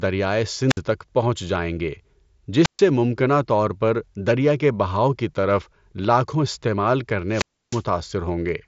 دریائے سندھ تک پہنچ جائیں گے جس سے ممکنہ طور پر دریا کے بہاؤ کی طرف لاکھوں استعمال کرنے متاثر ہوں گے۔